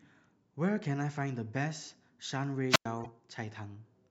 where can I find the best Shan Rui Yao Cai Tang